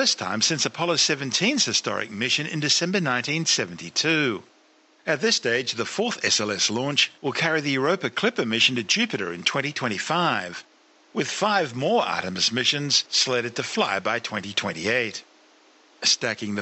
time since Apollo 17's historic mission in December 1972. At this stage, the fourth SLS launch will carry the Europa Clipper mission to Jupiter in 2025, with five more Artemis missions slated to fly by 2028. Stacking the